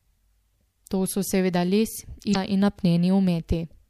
To so seveda les, in apneni ometi.